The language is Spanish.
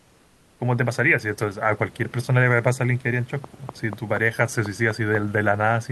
Como te pasaría si esto es- a cualquier persona le pasa a alguien que haría en shock, po. Si tu pareja se suicida así de, de la nada, sin